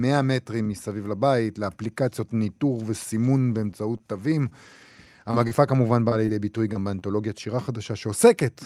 מטרים מסביב לבית, לאפליקציות ניטור וסימון באמצעות תווים. המגפה כמובן באה לידי ביטוי גם באנתולוגיית שירה חדשה שעוסקת